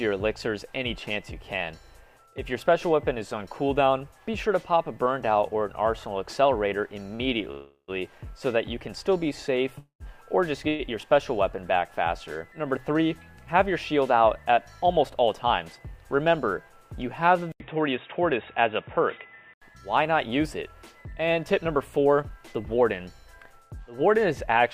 your elixirs any chance you can. If your special weapon is on cooldown, be sure to pop a burned out or an arsenal accelerator immediately so that you can still be safe or just get your special weapon back faster. Number three, have your shield out at almost all times. Remember, you have the Victorious Tortoise as a perk. Why not use it? And tip number four, the Warden. The Warden is actually